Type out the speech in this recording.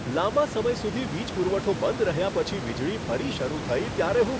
લાંબા સમય સુધી વીજ પુરવઠો બંધ રહ્યા પછી વીજળી ફરી શરૂ થઈ ત્યારે હું